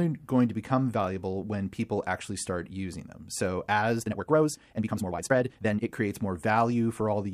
going to become valuable when people actually start using them. So as the network grows and becomes more widespread, then it creates more value for all the